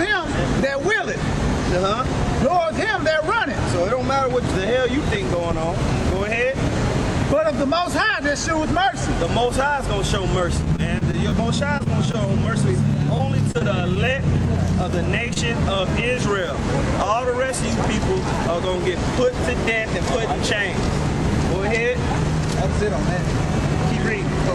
him that willeth. Uh-huh what the hell you think going on. Go ahead. But if the Most High just with mercy. The Most High is going to show mercy, man. The, your Most High is going to show mercy only to the elect of the nation of Israel. All the rest of you people are going to get put to death and put in chains. Go ahead. That's it on that. Keep reading.